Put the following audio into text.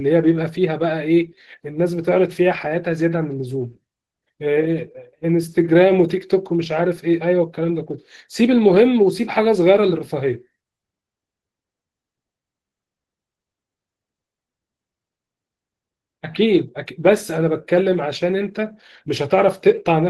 اللي هي بيبقى فيها بقى ايه الناس بتعرض فيها حياتها زياده عن اللزوم آه، انستجرام وتيك توك ومش عارف ايه ايوه الكلام ده كله سيب المهم وسيب حاجه صغيره للرفاهيه اكيد أكيد. بس انا بتكلم عشان انت مش هتعرف تقطع